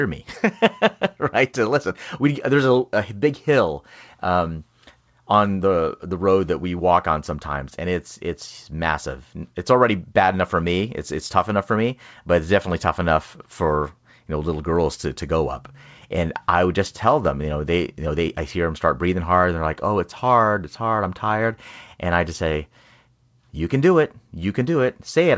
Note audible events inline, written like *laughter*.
me, *laughs* right? To listen. We there's a, a big hill um, on the the road that we walk on sometimes, and it's it's massive. It's already bad enough for me. It's it's tough enough for me, but it's definitely tough enough for you know little girls to to go up. And I would just tell them, you know, they you know they I hear them start breathing hard. they're like, oh, it's hard, it's hard. I'm tired, and I just say. You can do it. You can do it. Say it.